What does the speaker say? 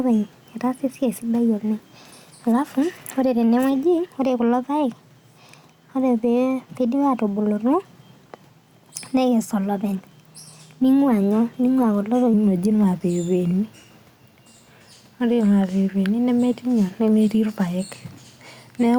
olopeny etaasa esiai sidai oleng. Alafu ore tenewueji, ore kulo paek, ore pe pidip atubulutu, nekes olopeny. Ning'ua nyoo, ning'ua kulo tokiting oji imapeepeni. Ore imapeepeni nemetii nyoo nemetii irpaek. Neeku